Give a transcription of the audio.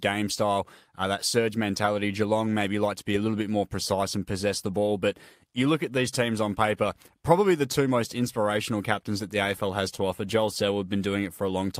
game style. Uh, that surge mentality. Geelong maybe like to be a little bit more precise and possess the ball, but you look at these teams on paper, probably the two most inspirational captains that the AFL has to offer. Joel Selwood been doing it for a long